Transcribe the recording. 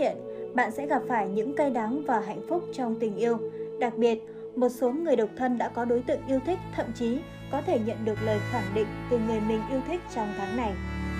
hiện bạn sẽ gặp phải những cay đắng và hạnh phúc trong tình yêu. Đặc biệt, một số người độc thân đã có đối tượng yêu thích, thậm chí có thể nhận được lời khẳng định từ người mình yêu thích trong tháng này.